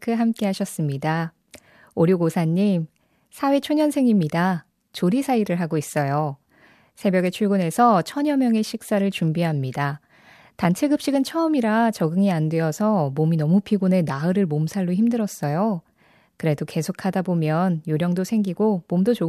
함께 하셨습니다. 5654님, 사회초년생입니다. 조리사 일을 하고 있어요. 새벽에 출근해서 천여 명의 식사를 준비합니다. 단체 급식은 처음이라 적응이 안 되어서 몸이 너무 피곤해 나흘을 몸살로 힘들었어요. 그래도 계속 하다 보면 요령도 생기고 몸도